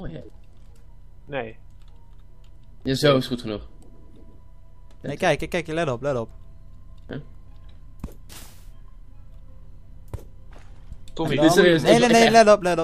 mooie, hè? Nee. Ja, zo is goed genoeg. Nee, kijk, kijk, kijk, let op, let op. Kom hier. nee, nee, nee, let op, let